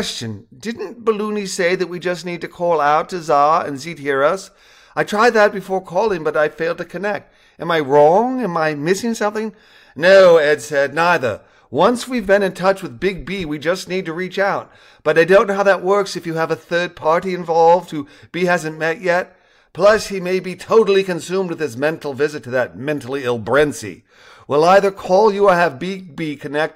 question Didn't Balloony say that we just need to call out to Za and Z'd hear us? I tried that before calling, but I failed to connect. Am I wrong? Am I missing something? No, Ed said, neither. Once we've been in touch with Big B, we just need to reach out. But I don't know how that works if you have a third party involved who B hasn't met yet. Plus, he may be totally consumed with his mental visit to that mentally ill Brentzy. We'll either call you or have BB connect